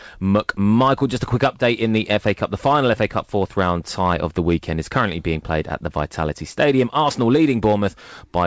McMichael. Just a quick update in the FA Cup. The final FA Cup fourth round tie of the weekend is currently being played at the Vitality Stadium. Arsenal leading Bournemouth by